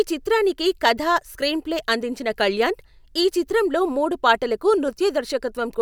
చిత్రానికి కథ, స్క్రీన్ప్లే అందించిన కళ్యాణ్, ఈ చిత్రంలో మూడు పాటలకు నృత్య దర్శకత్వం